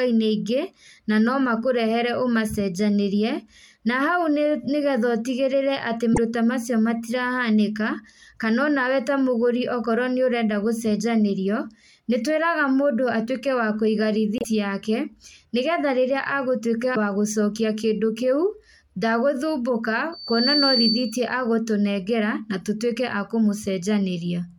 ndukainĩ ingĩ, na no makũrehere ũmacenjanĩrie, na hau nĩ nĩgetha ũtigĩrĩre atĩ maũndũ ta macio matirahanĩka, kana ona we ta mũgũri okorwo nĩũrenda gũcenjanĩrio, nĩtwĩraga mũndũ atuĩke wa kũiga rithiti yake, nĩgetha rĩrĩa agũtuĩka wa gũcokia kindũ kĩũ, ndagũthumbũka, kuona no rithiti agũtũnengera, na tũtuĩke a kũmũcenjanĩria.